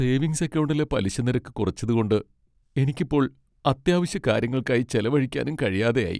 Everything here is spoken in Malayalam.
സേവിംഗ്സ് അക്കൗണ്ടിലെ പലിശനിരക്ക് കുറച്ചതു കൊണ്ട് എനിക്കിപ്പോൾ അത്യാവശ്യകാര്യങ്ങൾക്കായി ചെലവഴിക്കാനും കഴിയാതെയായി.